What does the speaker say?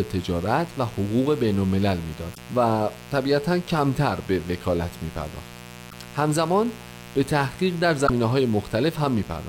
تجارت و حقوق بین الملل میداد و طبیعتا کمتر به وکالت می پرداخت. همزمان به تحقیق در زمینه های مختلف هم می پرداخت.